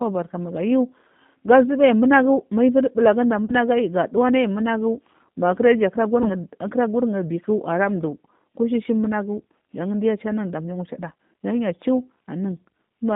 ijufobarka magu yu gazubiyan munagu ma iviri bulgada munagu aiyi ga dawanayi munagu magu kunayu duja aguru bikkurmdu kushishi munagu jam giyu achanu danja mushada janyu chu